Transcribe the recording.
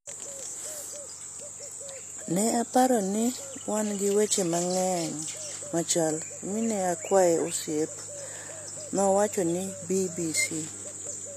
"Ne aparo ni wan gi weche mang'eny machal mi ne a kwaye osiep," nowacho ni BBC.